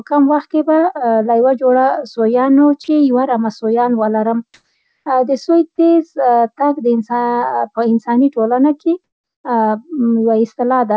کم وخت کې به له یوه جوړه سویانو چې یوه رمه سویان ولرم. د سوی تیز تګ د انسا... په انساني ټولنه کې یوه .اصلاح ده.